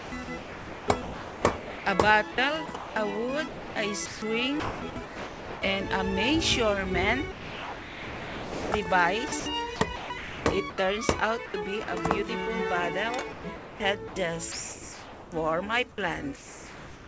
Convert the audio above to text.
a bottle a wood a string and a measurement device it turns out to be a beautiful bottle head just for my plants.